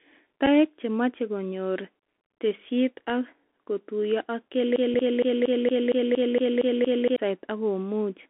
Toek chemachee konyor tesisyit ak kotuyo ak keleutik website ak komuch